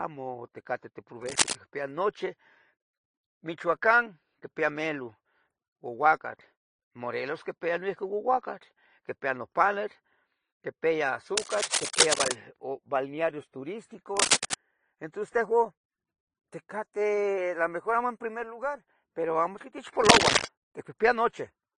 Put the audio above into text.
amo ticateh tiporovehten, ticpiya nocheh. Michoacán quepeya meloh, ouacatl, Morelos quipeya noiuqui ouacatl, quipiya nopanetl, quipiya azúcal, quipeya balnearios turísticos etos teguan ticateh a lomejor amo en primer lugar, pero amotlen techpoloua, ticpihpyah nocheh